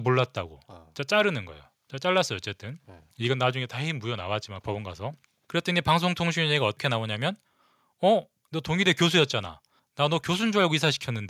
몰랐다고 어. 자, 자르는 거예요. 잘랐어요 어쨌든 네. 이건 나중에 다힘 무효 나왔지만 법원 가서 그랬더니 방송통신 얘기가 어떻게 나오냐면 어 너 동일대 교수였잖아 나 너 교수인 줄 알고 이사 시켰는데